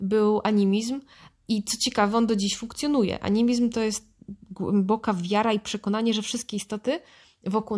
był animizm. I co ciekawe, on do dziś funkcjonuje. Animizm to jest głęboka wiara i przekonanie, że wszystkie istoty wokół